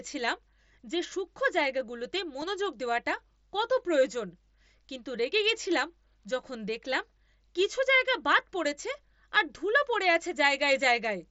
ধরেছিলাম যে সূক্ষ্ম জায়গাগুলোতে মনোযোগ দেওয়াটা কত প্রয়োজন, কিন্তু রেগে গেছিলাম যখন দেখলাম কিছু জায়গা বাদ পড়েছে আর ধুলো পড়ে আছে জায়গায় জায়গায়!